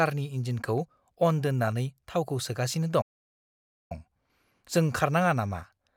कारनि इन्जिनखौ अन दोन्नानै थावखौ सोगासिनो दं। जों खारनाङा नामा?